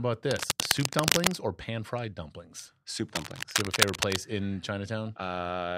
about this? Soup dumplings or pan fried dumplings? Soup dumplings. Do you have a favorite place in Chinatown? Uh,